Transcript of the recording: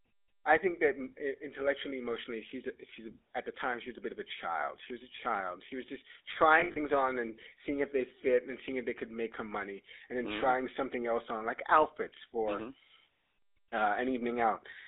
I think that mm, intellectually, emotionally, she's a, she's a, at the time she was a bit of a child. She was a child. She was just trying things on and seeing if they fit and seeing if they could make her money, and then mm-hmm. trying something else on, like outfits for mm-hmm. uh, an evening out.